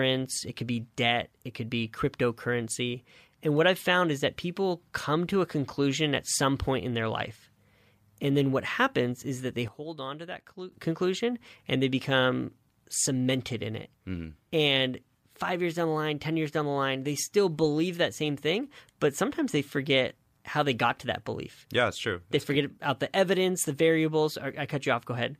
insurance, it could be debt, it could be cryptocurrency. And what I've found is that people come to a conclusion at some point in their life. And then what happens is that they hold on to that cl- conclusion and they become cemented in it. Mm. And five years down the line, 10 years down the line, they still believe that same thing, but sometimes they forget how they got to that belief. Yeah, it's true. They That's forget about the evidence, the variables. I cut you off. Go ahead.